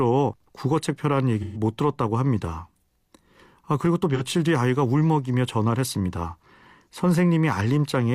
시끄러워 국어책 펴라는 얘기를 못 들었다고 합니다. 아, 그리고 또 며칠 뒤 아이가 울먹이며 전화를 했습니다. 선생님이 알림장에